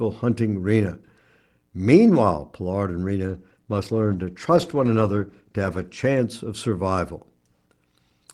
hunting Rena. Meanwhile, Pollard and Rena must learn to trust one another to have a chance of survival.